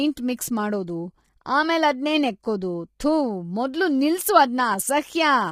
Paint mix ಮಾಡೋದು, ಆಮೇಲದ್ನೇ ನೆಕ್ಕೋದು.. ಥು, ಮೊದ್ಲು ನಿಲ್ಸು ಅದ್ನ.. ಅಸಹ್ಯ.